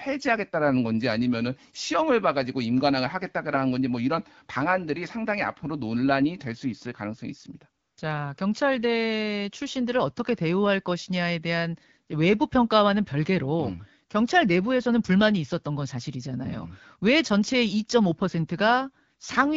폐지하겠다라는 건지 아니면은 시험을 봐가지고 임관왕을 하겠다라는 건지 뭐 이런 방안들이 상당히 앞으로 논란이 될 수 있을 가능성이 있습니다. 자 경찰대 출신들을 어떻게 대우할 것이냐에 대한 외부 평가와는 별개로. 음. 경찰 내부에서는 불만이 있었던 건 사실이잖아요. 음. 왜 전체의 2.5%가 상위